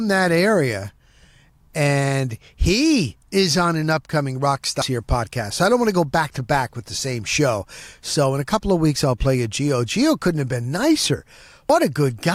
that area, and he is on an upcoming Rock Stops Here podcast. So I don't want to go back to back with the same show. So in a couple of weeks, I'll play a Gio. Gio couldn't have been nicer what a good